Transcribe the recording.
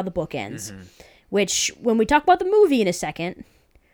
the book ends. Mm-hmm. Which, when we talk about the movie in a second,